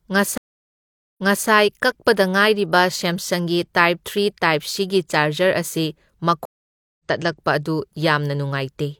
ꯉꯁꯥꯏ ꯀꯛꯄꯗ ꯉꯥꯏꯔꯤꯕ ꯁꯦꯝꯁꯪꯒꯤ ꯇꯥꯏꯞ ꯊ꯭ꯔꯤ ꯇꯥꯏꯞ ꯁꯤ ꯒꯤ ꯆꯥꯔꯖꯔ ꯑꯁꯤ ꯃꯈꯣꯛꯇ ꯇꯠꯂꯛꯄ ꯑꯗꯨ ꯌꯥꯝꯅ ꯅꯨꯉꯥꯏꯇꯦ꯫